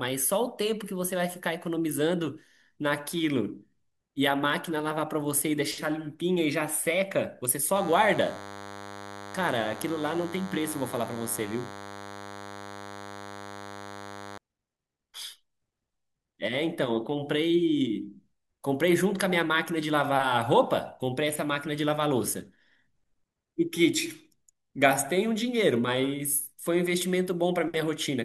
mas só o tempo que você vai ficar economizando naquilo e a máquina lavar para você e deixar limpinha e já seca, você só guarda. Cara, aquilo lá não tem preço, eu vou falar pra você, viu? É, então, eu comprei, comprei junto com a minha máquina de lavar roupa, comprei essa máquina de lavar louça. O kit. Gastei um dinheiro, mas foi um investimento bom pra minha rotina,